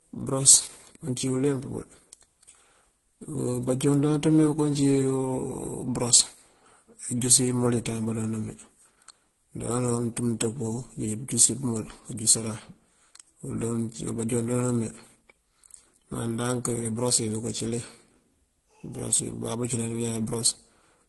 Bëros uncí uleemp bël banjon jooţ mee koowí uncí bëros, ijúsi imul yun ţañ iliyu joon mee. Ajoonjá muntum ţop buwijúsi pëmul kanjúsëran wul wí banjon doonun mee. Má ndank bëros iyí aruka cëli, bababú cëlani bañaan bëros.